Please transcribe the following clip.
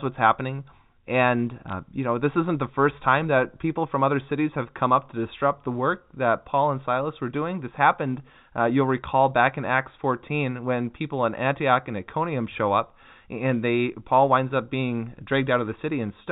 what's happening. And, uh, you know, this isn't the first time that people from other cities have come up to disrupt the work that Paul and Silas were doing. This happened, uh, you'll recall, back in Acts 14 when people in Antioch and Iconium show up and they Paul winds up being dragged out of the city and